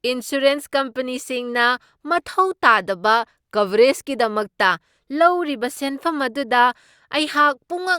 insurance ꯀꯝꯄꯅꯤꯁꯤꯡꯅ ꯃꯊꯧ ꯇꯥꯗꯕ ꯀꯕꯔꯦꯖꯒꯤꯗꯃꯛꯇ ꯂꯧꯔꯤꯕ ꯁꯦꯟꯐꯝ ꯑꯗꯨꯗ ꯑꯩꯍꯥꯛ ꯄꯨꯡꯉꯛ